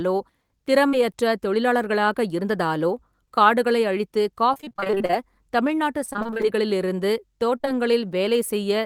திறமையற்ற தொழிலாளர்களாக இருந்ததாலோ, காடுகளை அழித்து காபி பயிரிட தமிழ்நாட்டுச் சமவெளிகளிலிருந்து தோட்டங்களில் வேலை செய்யத்